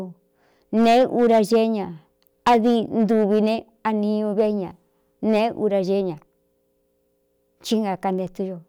nēé ura geé ña adi ntuvi ne aniuvéꞌé ña nēé ura geé ña csí ngakante tú ño